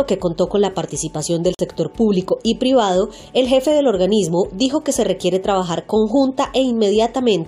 que contó con la participación del sector público y privado, el jefe del organismo dijo que se requiere trabajar conjunta e inmediatamente